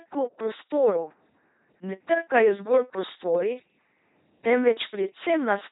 Trku prostorov ne trkajo zgolj prostori, temveč predvsem